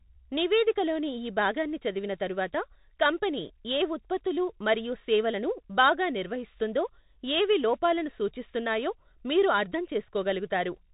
నివేదికలోని ఈ భాగాన్ని చదివిన తరువాత, కంపెనీ ఏ ఉత్పత్తులు మరియు సేవలను బాగా నిర్వహిస్తోందో, ఏవి లోపాలను సూచిస్తున్నాయో మీరు అర్థం చేసుకోగలుగుతారు.